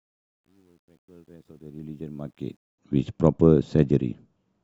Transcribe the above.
we will tackle rest of the religion market with proper strategy